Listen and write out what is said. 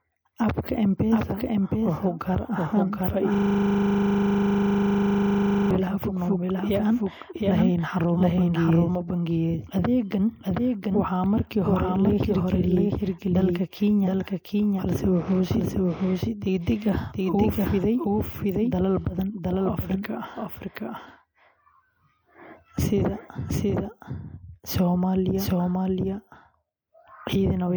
App-ka M-Pesa wuxuu gaar ahaan faa’iido meelaha fogfog ee aan lahayn xarumo bangiyeed. Adeeggan waxaa markii hore laga hirgeliyey dalka Kenya, balse wuxuu si degdeg ah ugu fiday dalal badan oo Afrikaan ah, Soomaaliyana way